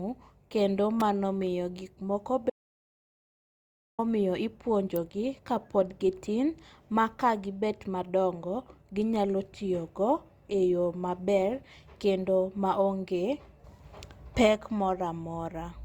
kendo mano miyo gik moko Emomiyo ipuonjo gi kapod gitin ma ka gibet madongo, ginyalo tiyo go e yo maber kendo maonge pek moramora.